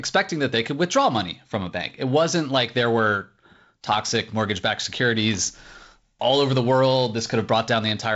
expecting that they could withdraw money from a bank. It wasn't like there were toxic mortgage backed securities all over the world. This could have brought down the entire